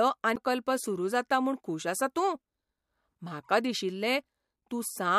आनी प्रकल्प सुरू जाता म्हूण खूश आसा तूं? म्हाका दिशिल्लें तूं